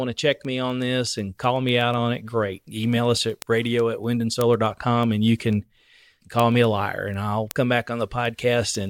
want to check me on this and call me out on it, great. Email us at radio at windandsolar.com and you can call me a liar and I'll come back on the podcast